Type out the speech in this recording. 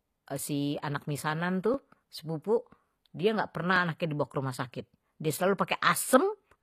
si anak misanan tuh, di sana tuh bobo dia enggak pernah anaknya dibawa ke rumah sakit dan selalu pakai asem